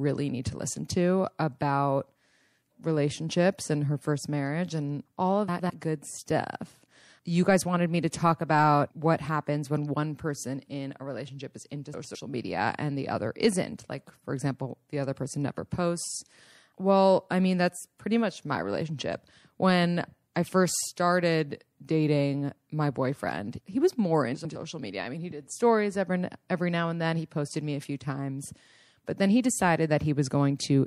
really need to listen to about relationships and her first marriage and all of that good stuff. You guys wanted me to talk about what happens when one person in a relationship is into social media and the other isn't. Like, for example, the other person never posts. Well, I mean, that's pretty much my relationship. When I first started dating my boyfriend, he was more into social media. I mean, he did stories every every now and then. He posted me a few times, but then he decided that he was going to